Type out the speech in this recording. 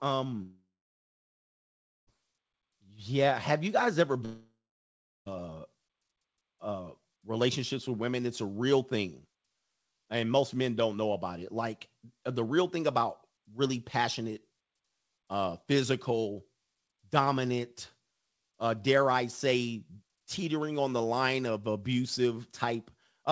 um yeah. Have you guys ever been uh uh relationships with women? It's a real thing and most men don't know about it. Like the real thing about really passionate, uh, physical, dominant, uh, dare I say, teetering on the line of abusive type. Uh,